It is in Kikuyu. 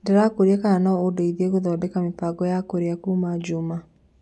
Ndĩrakũũrĩa kana no ũndeĩthĩe gũthondeka mĩbango ya kũrĩa kũma jumia